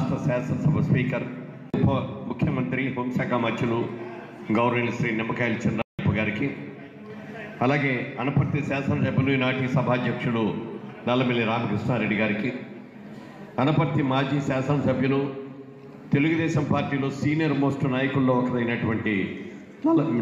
రాష్ట్ర శాసనసభ స్పీకర్ ఉప ముఖ్యమంత్రి హోంశాఖ మధ్యులు గౌరవ శ్రీ నిమ్మకాయల చంద్రాజప్ప గారికి అలాగే అనపర్తి శాసనసభ్యులు ఈనాటి సభాధ్యక్షులు నల్లమిల్లి రామకృష్ణారెడ్డి గారికి అనపర్తి మాజీ శాసనసభ్యులు తెలుగుదేశం పార్టీలో సీనియర్ మోస్ట్ నాయకుల్లో ఒకరైనటువంటి నల్ల